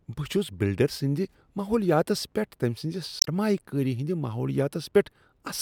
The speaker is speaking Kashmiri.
بہٕ چھس بلڈر سنٛد ماحولِیاتس پیٹھ تمۍ سٕنٛزِ سرمایہ کٲری ہنٛد ماحولِیاتس پیٹھ اثر